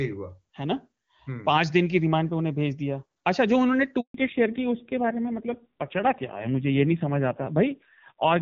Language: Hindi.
हुआ है ना हम्म। पांच दिन की रिमांड पे उन्हें भेज दिया अच्छा जो उन्होंने टूल किट शेयर की उसके बारे में मतलब पचड़ा क्या है मुझे ये नहीं समझ आता भाई